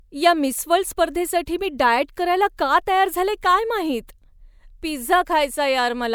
या Miss World स्पर्धेसाठी मी डाएट करायला का तयार झाले काय माहित. पिझ्झा खायचाय यार